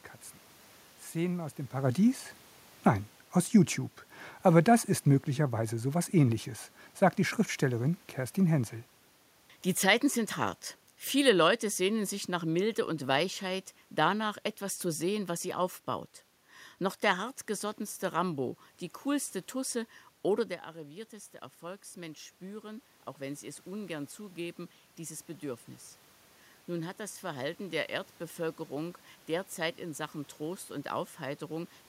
Katzen. Szenen aus dem Paradies? Nein, aus YouTube. Aber das ist möglicherweise sowas ähnliches, sagt die Schriftstellerin Kerstin Hensel. Die Zeiten sind hart. Viele Leute sehnen sich nach Milde und Weichheit, danach etwas zu sehen, was sie aufbaut. Noch der hartgesottenste Rambo, die coolste Tusse oder der arrivierteste Erfolgsmensch spüren, auch wenn sie es ungern zugeben, dieses Bedürfnis. Nun hat das Verhalten der Erdbevölkerung derzeit in Sachen Trost und Aufheiterung